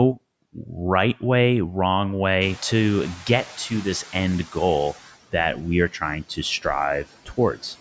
right way, wrong way to get to this end goal that we are trying to strive towards.